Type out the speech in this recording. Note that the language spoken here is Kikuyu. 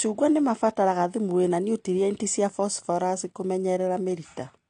Macungua nĩmabataraga thumu wina nutrienti cia fosforasi kũmenyerera mĩrita.